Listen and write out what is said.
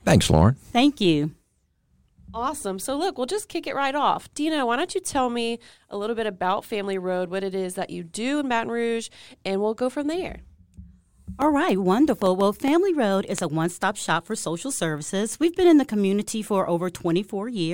Thanks, Lauren. Thank you. Awesome. So, look, we'll just kick it right off. Dina, why don't you tell me a little bit about Family Road, what it is that you do in Baton Rouge, and we'll go from there. All right, wonderful. Well, Family Road is a one stop shop for social services. We've been in the community for over 24